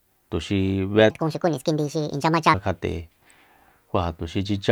tuxi bétkun xuku niskindi xi inchya macha kjat'e kúja tuxi